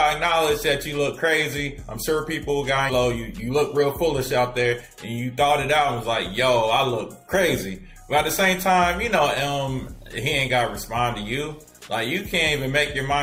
got acknowledged acknowledge that you look crazy. I'm sure people got "Low, you you look real foolish out there," and you thought it out and was like, "Yo, I look crazy." But at the same time, you know, um, he ain't gotta respond to you. Like you can't even make your mind